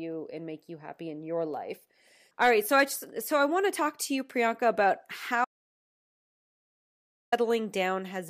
you and make you happy in your life. All right, so I just, so I want to talk to you Priyanka about how settling down has